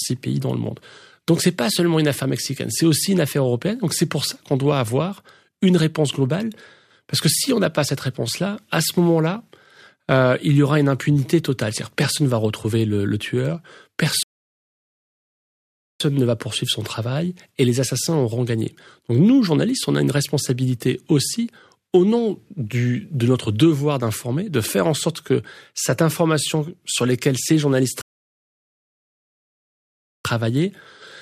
pays dans le monde. Donc ce n'est pas seulement une affaire mexicaine, c'est aussi une affaire européenne. Donc c'est pour ça qu'on doit avoir une réponse globale, parce que si on n'a pas cette réponse-là, à ce moment-là, euh, il y aura une impunité totale. C'est-à-dire personne ne va retrouver le, le, tueur, personne ne va poursuivre son travail, et les assassins auront gagné. Donc nous, journalistes, on a une responsabilité aussi au nom du, de notre devoir d'informer, de faire en sorte que cette information sur laquelle ces journalistes travaillaient